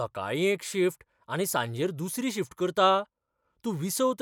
सकाळीं एक शिफ्ट आनी सांजेर दुसरी शिफ्ट करता! तूं विसव